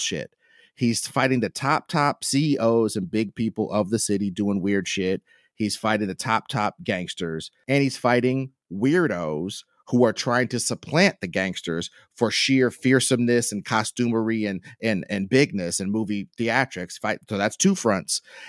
bullshit. He's fighting the top, top CEOs and big people of the city doing weird shit. He's fighting the top, top gangsters, and he's fighting weirdos who are trying to supplant the gangsters for sheer fearsomeness and costumery and and and bigness and movie theatrics fight so that's two fronts